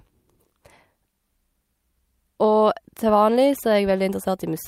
Og til vanlig så er jeg veldig interessert i